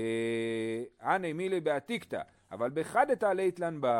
אה, אנא מילי בעתיקתא, אבל בחדתא ליתלן בה,